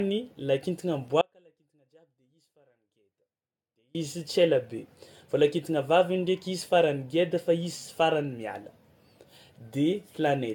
lakintagna miboaka izy tsy elabe, fa lakintagna vavy igny ndraiky izy farany geda fa izy faran'ny miala; de planety